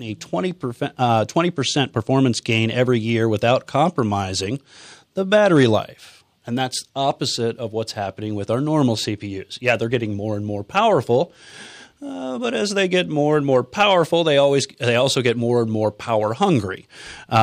a 20%, uh, performance gain every year without compromising the battery life. And that's opposite of what's happening with our normal CPUs. Yeah, they're getting more and more powerful, uh, but as they get more and more powerful, they always they also get more and more power hungry.